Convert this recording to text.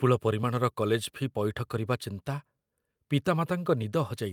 ବିପୁଳ ପରିମାଣର college fee' ପଇଠ କରିବା ଚିନ୍ତା ପିତାମାତାଙ୍କ ନିଦ ହଜାଇ